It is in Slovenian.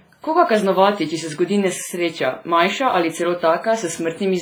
Koga kaznovati, če se zgodi nesreča, manjša ali celo taka s smrtnim